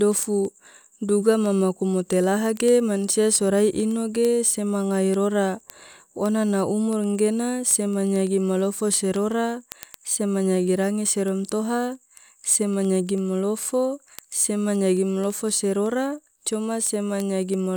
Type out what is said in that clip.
dofu, duga ma maku mote laha ge mansia sorai ino ge sema ngai rora, ona na umur enggena sema nyagi malofo se rora, sema nyagi range se romtoha, sema nyagi malofo, sema nyagi malofo se rora, coma sema nyagi